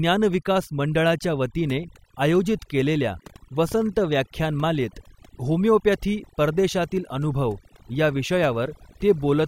ज्ञानविकास मंडळाच्या वतीने आयोजित केलेल्या वसंत व्याख्यानमालेत होमिओपॅथी परदेशातील अनुभव या विषयावर ते बोलत